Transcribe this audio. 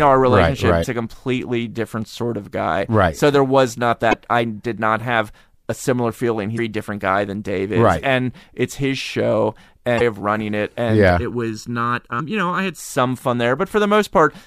know, our relationship. Right, a completely different sort of guy. Right. So there was not that. I did not have a similar feeling. He's different guy than Dave is. Right. And it's his show and way of running it and yeah. it was not um, you know i had some fun there but for the most part